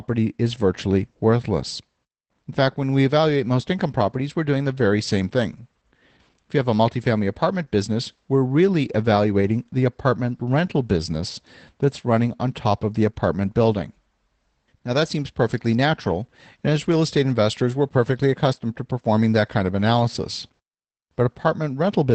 property is virtually worthless. In fact, when we evaluate most income properties, we're doing the very same thing. If you have a multifamily apartment business, we're really evaluating the apartment rental business that's running on top of the apartment building. Now, that seems perfectly natural, and as real estate investors, we're perfectly accustomed to performing that kind of analysis. But apartment rental